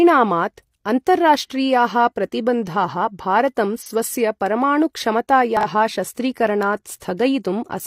परिणामात्, अन्ताराष्ट्रियाः प्रतिबन्धाः भारतं स्वस्य परमाणु क्षमतायाः शस्त्रीकरणात् स्थगयितुम्